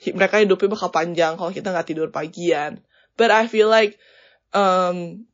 mereka hidupnya bakal panjang kalau kita nggak tidur pagian. But I feel like, um,